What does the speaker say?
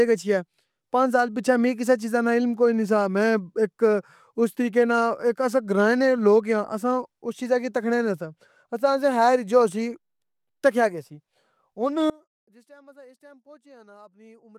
گچھیے, پانچ سال پیچھے مکی کسے چیزاں نا علم کوئی نی سہ میں اِک اُس طریقے نا اساں گراں نے لوک ایاں اساں اُس چیزاں کی تکنے ںہ ساں, اساں اخسن خیر اے جو ہوسی تکیا گیسی, ہن عُمراں